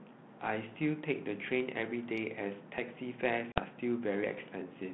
I still take the train every day as taxi fares are still very expensive